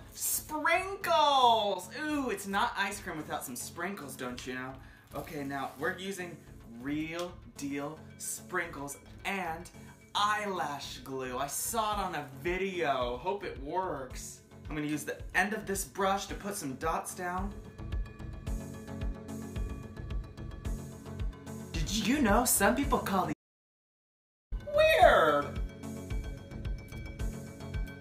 sprinkles. Ooh, it's not ice cream without some sprinkles, don't you know? Okay, now we're using real deal sprinkles and eyelash glue. I saw it on a video. Hope it works. I'm gonna use the end of this brush to put some dots down. Did you know some people call these Weird!